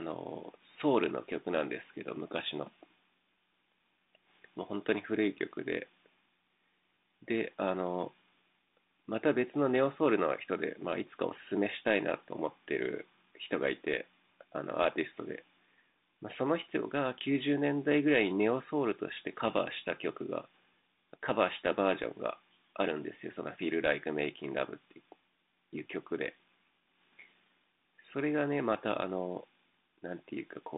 の、ソウルの曲なんですけど、昔の。もう本当に古い曲で。で、あの、また別のネオソウルの人で、まあ、いつかおすすめしたいなと思ってる人がいてあのアーティストで、まあ、その人が90年代ぐらいにネオソウルとしてカバーした曲がカバーしたバージョンがあるんですよその「Feel Like Making Love」っていう曲でそれがねまたあのなんていうか